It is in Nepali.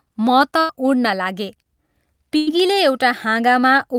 म त उड्न लागेँ, पिगीले एउटा हाँगामा